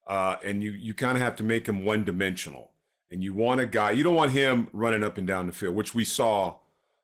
Uh, and you, you kind of have to make him one dimensional. And you want a guy, you don't want him running up and down the field, which we saw